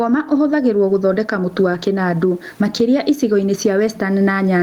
Mũgoma ũhũthagĩrũo gũthondeka mũtu wa kĩnandũ, makĩria icigo-inĩ cia Western na